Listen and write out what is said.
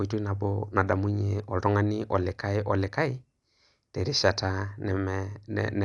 enkoitoi nabo nadamunyie oltungani olikae olikae terishata